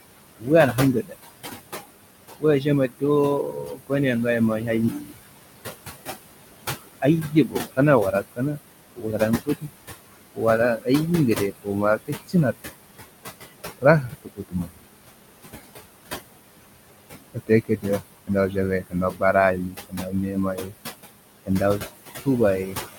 wu Alhamdullayi. Wu ašemma dowo gonia ngaaye ma hayi, ayiye bowo kina wala kina, wala ngudi wala ayiye ngedeyi bowo, ma kicilaro rahar tuku tumoni, wote ekeddo kintawu ašemma kintawu bara ye, kintawu niyima ye, kintawu tuwuba ye,